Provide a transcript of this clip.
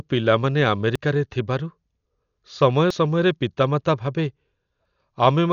ପିଲାମାନେ ଆମେରିକାରେ ଥିବାରୁ, ସମୟ ସମୟରେ ପିତାମାତା ଭାବେ ଆମେମାନେ